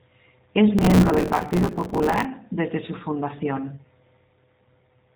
Es miembro del Partido Popular desde su fundación.